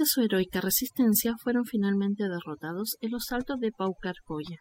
a su heroica resistencia, fueron finalmente derrotados en los Altos de Paucarcolla.